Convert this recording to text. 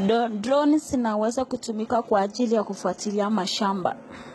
Droni zinaweza kutumika kwa ajili ya kufuatilia mashamba.